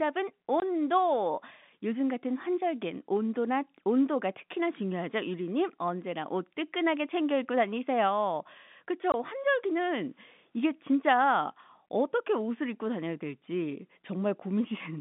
정답은 온도. 요즘 같은 환절기엔 온도나 온도가 특히나 중요하죠. 유리님 언제나 옷 뜨끈하게 챙겨 입고 다니세요. 그쵸? 환절기는 이게 진짜 어떻게 옷을 입고 다녀야 될지 정말 고민이 되는데